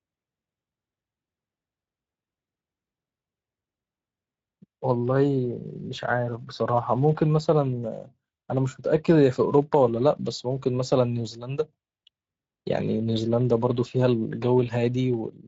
والله مش عارف بصراحة ممكن مثلا أنا مش متأكد هي في أوروبا ولا لأ بس ممكن مثلا نيوزيلندا يعني نيوزيلندا برضو فيها الجو الهادي وال-